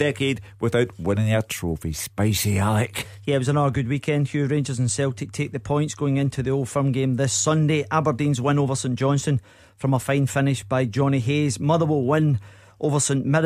decade without winning a trophy. Spicy, Alec. Yeah, it was another good weekend. Hugh Rangers and Celtic take the points going into the Old Firm game this Sunday. Aberdeen's win over St Johnstone from a fine finish by Jonny Hayes. Motherwell win over St